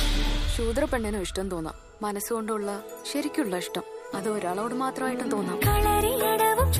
ശൂദ്ര പെണ്ണിനും ഇഷ്ടം തോന്നാം മനസ്സുകൊണ്ടുള്ള ശരിക്കുള്ള ഇഷ്ടം അത് ഒരാളോട് മാത്രമായിട്ട് തോന്നാം കളരിയടവും